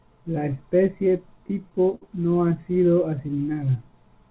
La especie tipo no ha sido asignada.